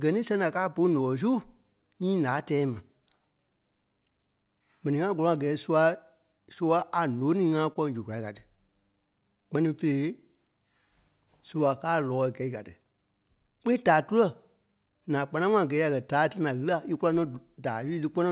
Gɛ̀ ní sɛŋ da káa bôlu ǹɔɔi su nyíi ǹá tɛɛ̂i ma. M̀ɛnii ŋá gɔ́lɔŋ a gɛ́ɛ sua, sua a nônii ŋa kɔŋ zu kulâi ká tí. Kpɛ́ni fêi, sua káa lɔɔ̂i gɛ̂i ká tí. Kpéi taa-tulɛ naa kpanaŋɔɔi a gɛ́ɛ ya kɛ̀ tâai tãi da ɣîla é kúla nɔ́ daai su é lí kpɔ́nɔ tâai é lí ǹɔii su